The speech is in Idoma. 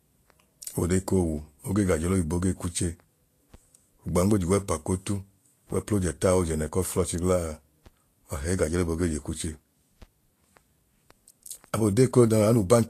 k'owu oge g'ajọloibo gee kwuche ogbọọ nm'ojikgwẹpa k'otu w'ẹplojẹta or ojẹnẹ k'oflọchi glaa ọhẹ i g'ajọloibo gee je kwuche. Aboo dee ko daaya nu banki